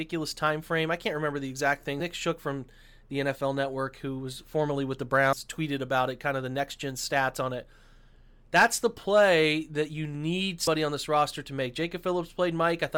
ridiculous time frame. I can't remember the exact things. Nick Shook from the NFL Network, who was formerly with the Browns, tweeted about it, kind of the next gen stats on it that's the play that you need somebody on this roster to make. Jacob Phillips played Mike. I thought